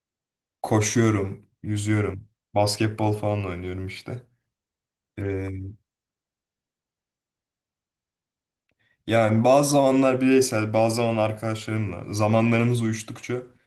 koşuyorum, yüzüyorum. Basketbol falan oynuyorum işte. Ee, Yani bazı zamanlar bireysel, bazı zaman arkadaşlarımla, zamanlarımız uyuştukça